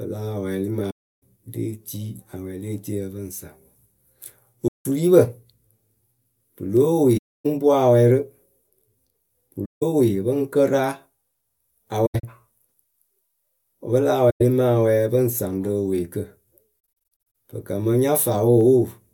láa wɛɛlɩ ma pɨ ŋ tii awɛ le etieyǝ pɨ ŋ saŋ wǝ Pɨ lée wee ŋ pwo awɛ rɨ, pɨ lée wee pɨ ŋ kɨra awɛ Wǝ́ pɨ láa wɛɛlɩ ma wɛ pɨ ŋ saŋ rɨ eweekǝ pɨ ka mɨ nya faawǝ oo